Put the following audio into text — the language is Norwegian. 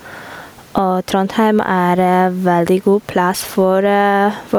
Og Trondheim er veldig god plass for